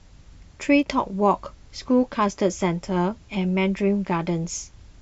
TreeTop Walk School Cluster Centre and Mandarin Gardens